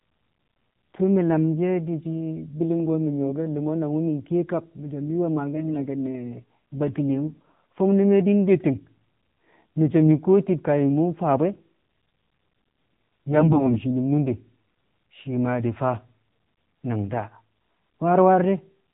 tu̱u̱ mi̱ lam she̱ di̱ shi̱ bi̱li̱n ko̱ mi̱ nyu̱wo̱ li̱mo̱ nangwu̱ mi̱ kiye kab e̱, mi̱ we̱ maake̱l naki̱n ne̱ Batile wu̱ fi̱m ne̱ mi̱ di̱ de ti̱ng mi̱ so̱ mi̱ kuwo kayu̱m wu̱ faa bu̱ e̱ Yamba wum shiinum nunde̱ shii ma di̱ faa nang da, warwar de̱